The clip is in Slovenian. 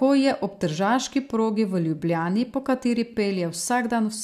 je ob tržaški progi v Ljubljani, po kateri pelje vsak dan